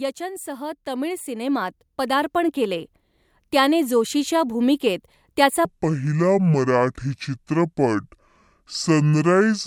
यचनसह तमिळ सिनेमात पदार्पण केले, त्याने जोशीच्या भूमिकेत त्याचा पहिला मराठी चित्रपट